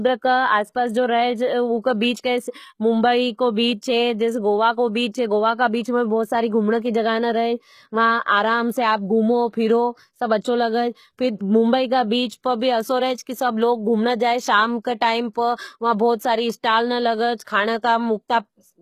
का आसपास जो रहेज। उका बीच कैसे मुंबाई को बीच है, जैसे गोवा को बीच है, गोवा का बीच में भोत सारी घुमन की जगाना रहे हैं आराम से आप घुमो, फिरो, सब अच्छो लगें। फिर मुंबाई का बीच पर भी अच्छो रहे हैं, कि सब लोग घुमन जाएं, शाम का टाइम पर बहुत सारी स्टाल नहीं लगें, खाना का मुक्ता